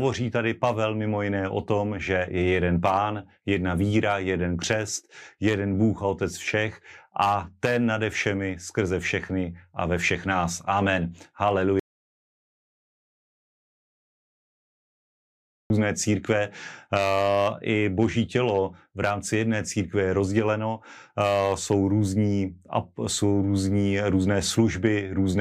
hovoří tady Pavel mimo jiné o tom, že je jeden pán, jedna víra, jeden křest, jeden Bůh a Otec všech a ten nade všemi, skrze všechny a ve všech nás. Amen. Haleluja. různé církve, eh, i boží tělo v rámci jedné církve je rozděleno, eh, jsou, různí, jsou různí, různé služby, různé